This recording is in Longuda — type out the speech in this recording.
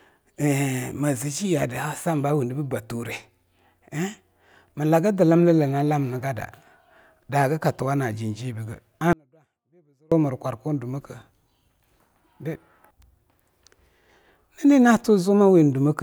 eing mzshiyada da arb bature en, mlaga zlmlale nanlamngada mdahaga ktuwana'a njibge, ana kwarkwaken dumeke e naninto zeumawin dumekene,